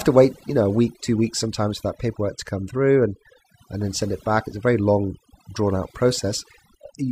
to wait you know a week, two weeks sometimes for that paperwork to come through, and and then send it back. It's a very long, drawn out process.